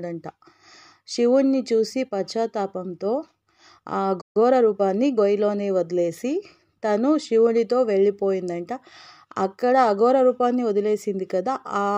ఉన్నాడంట శివుణ్ణి చూసి పశ్చాత్తాపంతో ఆ ఘోర రూపాన్ని గొయ్యిలోనే వదిలేసి తను శివుడితో వెళ్ళిపోయిందంట అక్కడ అఘోర రూపాన్ని వదిలేసింది కదా ఆ